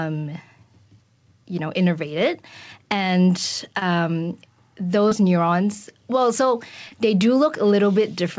um, you know, innervated, and um, those neurons. Well, so they do look a little bit different